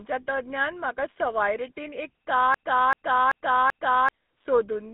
तज्ञान म्हाका सवाय रेटीन एक काय सोदून